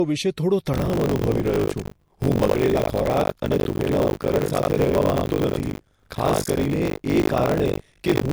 વિષે થોડો તણાવ અનુભવી રહ્યો છું, હું બગડેલા ખોરાક અને તૂટેલા ઉપકરણ સાથે રહેવા માંગતો નથી, ખાસ કરીને એ કારણે કે હું